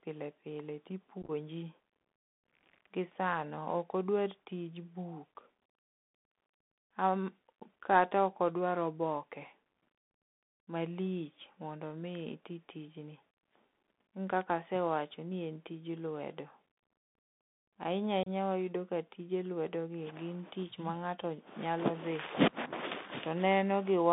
pile pile to ipuonji gi sano. Ok odwar tij buk kata ok odwar oboke malich mondo omi itim tijni. Kaka asewacho ni en tij lwedo, ahinya ahinya wayudo ka tije lwedogi gin tich ma ng'ato nyalo dhi to neno gi